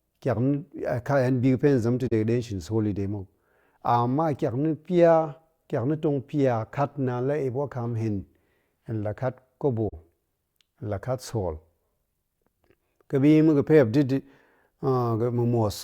tyak na̱ pya laai abi ga̱oe hen zem ta̱ dega̱ ɗe hen shin sool yi de mou, ama tyak na pya tyak na̱ tong pya kat naan la eep wakaam nhen, hen la kat kobo hen la kat sool ga̱bi ma̱ ga̱pe muop da̱ sa̱ ma̱ moos